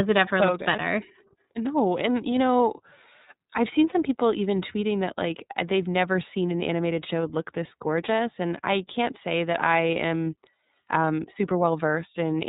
it ever so looked good. better? No. And, you know, I've seen some people even tweeting that like they've never seen an animated show look this gorgeous. And I can't say that I am um, super well versed in